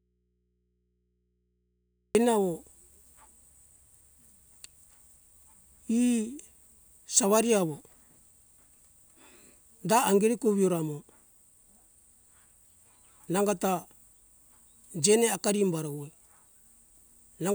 eni awo e sawari awo ga angiri kuviramo nangota jene akari imbara uwe